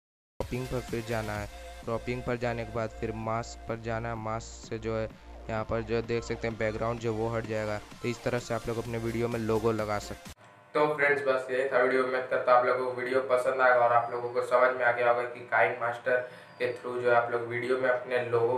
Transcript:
cropping पर फिर जाना है क्रॉपिंग पर जाने के बाद फिर मास्क पर जाना है मास्क से जो है यहाँ पर जो देख सकते हैं बैकग्राउंड जो वो हट जाएगा तो इस तरह से आप लोग अपने वीडियो में लोगो लगा सकते हैं तो फ्रेंड्स बस यही था वीडियो उम्मीद करता आप लोगों को वीडियो पसंद आएगा और आप लोगों को समझ में आ गया होगा कि काइन मास्टर के थ्रू जो है आप लोग वीडियो में अपने लोगों